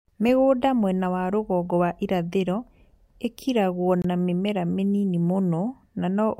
Mi͂gu͂nda mwena wa ru͂gongo wa irathi͂ro i͂kiragwo na mi͂mera mi͂nini mu͂no na no